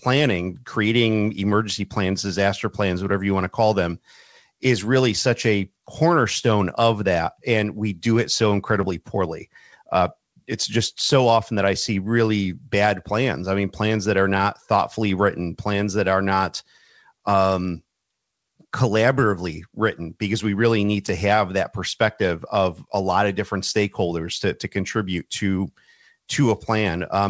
planning, creating emergency plans, disaster plans, whatever you want to call them, is really such a cornerstone of that. And we do it so incredibly poorly. Uh, it's just so often that I see really bad plans. I mean, plans that are not thoughtfully written, plans that are not um, collaboratively written, because we really need to have that perspective of a lot of different stakeholders to, to contribute to to a plan um,